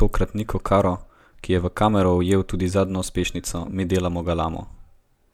tokrat Niko Karo, ki je v kamero ujel tudi zadnjo uspešnico Mi delamo galamo.